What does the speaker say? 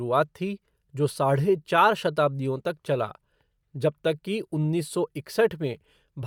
शुरुआत थी, जो साढ़े चार शताब्दियों तक चला, जब तक कि उन्नीस सौ इकसठ में